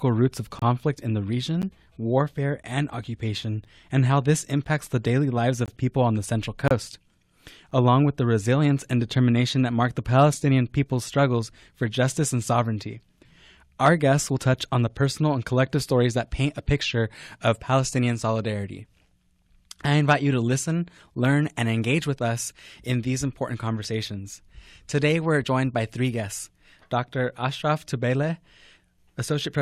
roots of conflict in the region, warfare, and occupation, and how this impacts the daily lives of people on the Central Coast. Along with the resilience and determination that mark the Palestinian people's struggles for justice and sovereignty. Our guests will touch on the personal and collective stories that paint a picture of Palestinian solidarity. I invite you to listen, learn, and engage with us in these important conversations. Today, we're joined by three guests Dr. Ashraf Tubeileh, Associate